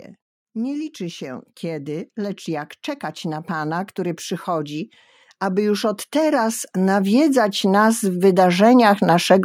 Nie liczy się kiedy, lecz jak czekać na Pana, który przychodzi, aby już od teraz nawiedzać nas w wydarzeniach naszego